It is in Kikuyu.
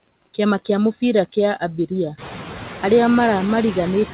Kĩ ama kĩ a mũbira kĩ a Abiria: arĩ a mariganĩ